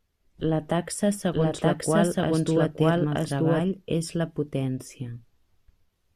La taxa segons la qual es du a terme el treball és la potència.